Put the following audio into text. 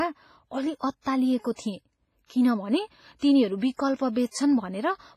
अलि अत्तालिएको थिएँ किनभने तिनीहरू विकल्प बेच्छन् भनेर